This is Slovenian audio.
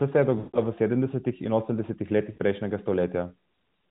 se je dogajajo v sedemdesetih in osemdesetih letih prejšnjega stoletja.